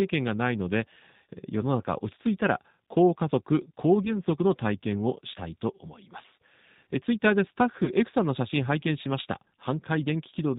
験がないので世の中落ち着いたら高加速高減速の体験をしたいと思いますえツイッターでスタッフ F さんの写真拝見しました半回電気軌道